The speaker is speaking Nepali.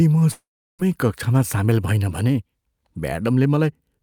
म कक्षामा सामेल भइनँ भने, म्याडमले मलाई